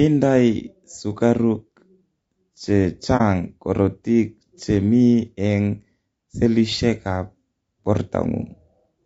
tindai sukaruk checnhang korotik che mi eng selishek ab bortangung